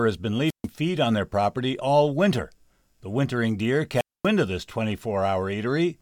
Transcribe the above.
has been feed on their property all winter. The wintering deer catch wind of this 24 hour eatery